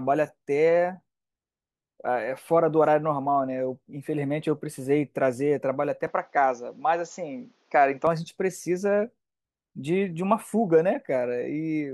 Trabalho até ah, é fora do horário normal, né? Eu, infelizmente, eu precisei trazer trabalho até pra casa. Mas, assim, cara, então a gente precisa de, de uma fuga, né, cara? E